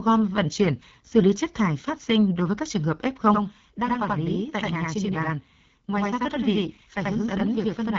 gom, vận chuyển, xử lý chất thải phát sinh đối với các trường hợp F0 đang quản lý tại nhà trên địa bàn. Ngoài ra các đơn vị phải hướng dẫn việc phân loại